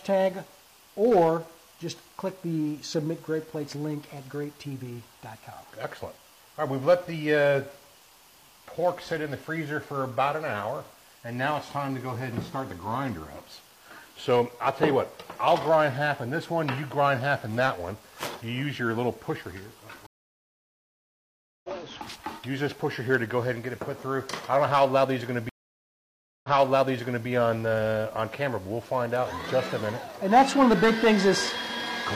hashtag or just click the submit GratePlates link at gratetv.com. Excellent. All right, we've let the uh, pork sit in the freezer for about an hour, and now it's time to go ahead and start the grinder ups. So I'll tell you what, I'll grind half in this one, you grind half in that one. You use your little pusher here gloves. Use this pusher here to go ahead and get it put through. I don't know how loud these are going to be on uh, on camera, but we'll find out in just a minute. And that's one of the big things is